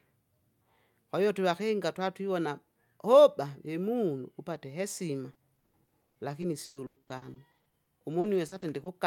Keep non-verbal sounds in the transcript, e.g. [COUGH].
Kwahiyo twivakinga twatwivona uhoba imunu upate ihesima, lakini sio ulugano, [NOISE] umunu isa ati